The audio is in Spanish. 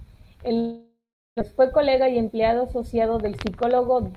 En fue colega y empleado asociado del psicólogo